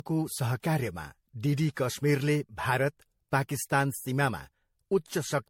सहकार्यमा डिडी कश्मीरले भारत, पाकिस्तान सीमामा उच्च